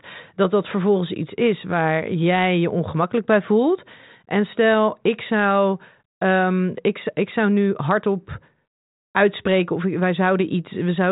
dat dat vervolgens iets is waar jij je ongemakkelijk bij voelt. En stel, ik zou, ehm, ik, ik zou nu hardop uitspreken of wij zouden iets, we zouden